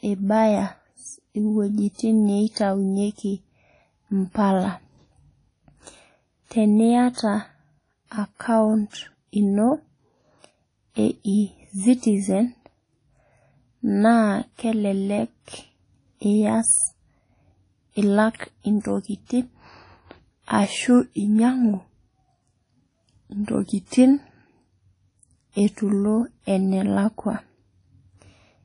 ibaya iwojiting niitaunyeki mpala. Teniata akaunt ino,e e-citizen, naa kelelek ias ilak intokiting, ashu inyang'u intokiting eitu ilo ene lakwa.